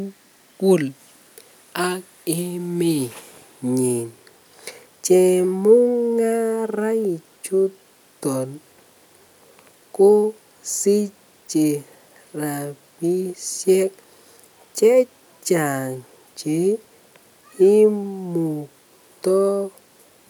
tukul ak emenyin chemungaraichuton kosiche rabishek chechang cheimukto